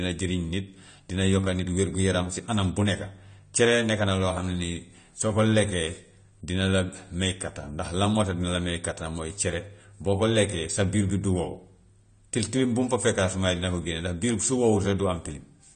dina jëriñ nit, dina yokka nit wér-gu-yaram si anam bu nekka. Cere nekk na loo xam ne nii soo ko lekkee dina la may kattan, ndax lan moo tax dina la may kattan mooy cere boo ko lekkee sa biir bi du wow, te tilim bu mu fa fekka su mayut dina ko génne ndax biir su wowut rek du am tilim,